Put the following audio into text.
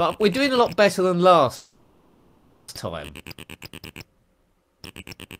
but we're doing a lot better than last time.